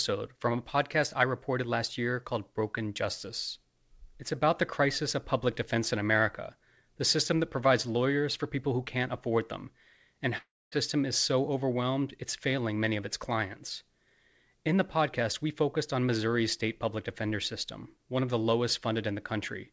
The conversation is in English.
episode from a podcast I reported last year called Broken Justice. It's about the crisis of public defense in America, the system that provides lawyers for people who can't afford them, and system is so overwhelmed it's failing many of its clients. In the podcast, we focused on Missouri's state public defender system, one of the lowest funded in the country,